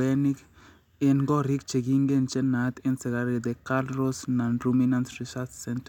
ngogaik en korik chekigenyen che naat en serkali the KALRO’S Non-Ruminant Research Centre.